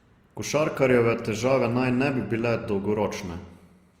Košarkarjeve težave naj ne bi bile dolgoročne.